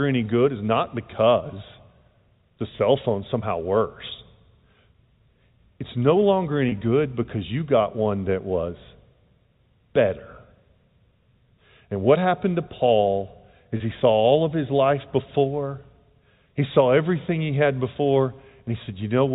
any good is not because the cell phone somehow worse. It's no longer any good because you got one that was better. And what happened to Paul is he saw all of his life before, he saw everything he had before, and he said, You know